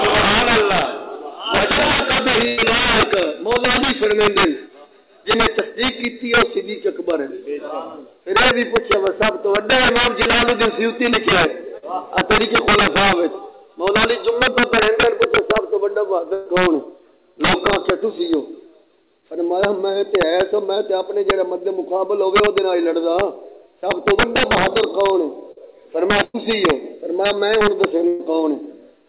मौला अली फरमेंदन जिन्हें तस्दीक की सिद्दीक अकबर है फिर ये भी पूछे बस सब तो वड्डा इमाम जलालुद्दीन सियूती लिखे है आ तरीके खुलाफा विच मौला जुम्मे पे पढ़ेंदे और पूछे सब तो वड्डा बहादुर कौन है लोका के तुसी हो फरमाया मैं ते है सो मैं ते अपने जेड़ा मद्दे मुकाबला होवे ओदे सब तो वड्डा बहादुर कौन है फरमाया तुसी हो फरमाया मैं हुन दसना कौन है